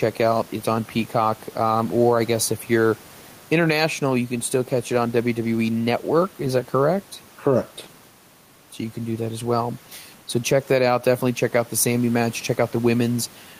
check out. It's on Peacock, um, or I guess if you're international, you can still catch it on WWE Network. Is that correct? Correct. So you can do that as well. So check that out. Definitely check out the Sami match. Check out the women's